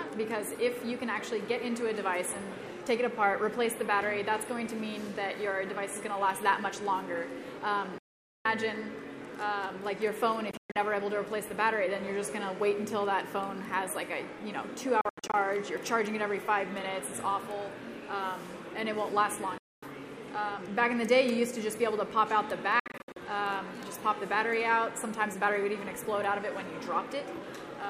because if you can actually get into a device and take it apart, replace the battery, that's going to mean that your device is going to last that much longer. Um, imagine um, like your phone, if you're never able to replace the battery, then you're just gonna wait until that phone has like a you know two hour charge. You're charging it every five minutes. It's awful, um, and it won't last long Um, back in the day, you used to just be able to pop out the back, um, just pop the battery out. Sometimes the battery would even explode out of it when you dropped it.